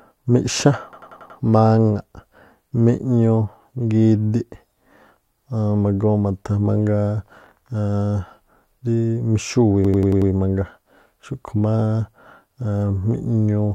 miꞌxá ma̱ŋa̱ꞌ, miꞌñuu, ngidiꞌ, ma̱goo ma̱tha̱ mangaa rí mixúwi̱i̱ mangaa, xúꞌkhu̱ máá aan miꞌñuu,